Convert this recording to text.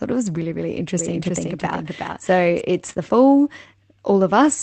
thought it was really, really interesting to think about. So it's the Fool, all of us,